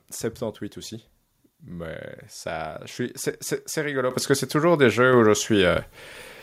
78 euh, aussi. Mais ça, je suis, c'est rigolo parce que c'est toujours des jeux où je suis euh,